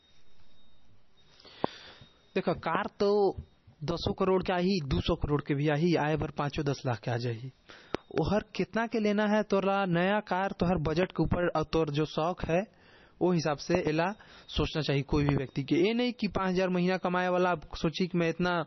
मोर देश म कार मन के कीमत करोड़ो से लेकर के लाख तक के होएल। ओहि हाल पुराना गाड़ी मन के होथे, तोर बजट कितना हवे ओकर म निर्भर करथे की कितना के तै